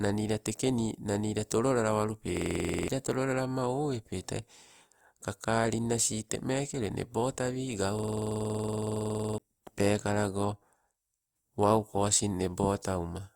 nanila teke ni nanila tolo lalawalu pe asila tololalama owepe tee kakalin na sii temeke ule nebotawi gauko, peekalago wauko asin nebo tauma,